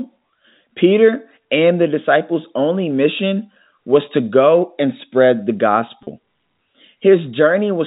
Peter and the disciples' only mission was to go and spread the gospel. His journey was